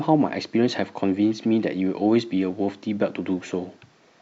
my experiences have convinced me that IT will always be A worthy the bet to do so